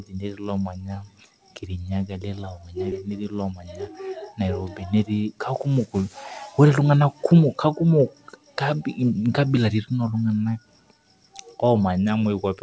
netii lomanya netuu lomanya nairobi netii kakumok nkabilaitin oltunganak amanya moikwapi